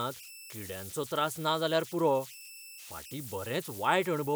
किड्यांचो त्रास ना जाल्यार पुरो, फाटीं बरेंच वायट अणभव